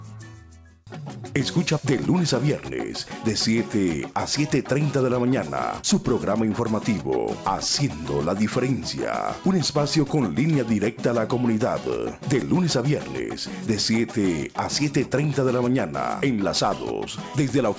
Escucha de lunes a viernes, de 7 a 7.30 de la mañana, su programa informativo Haciendo la Diferencia. Un espacio con línea directa a la comunidad. De lunes a viernes, de 7 a 7.30 de la mañana, enlazados desde la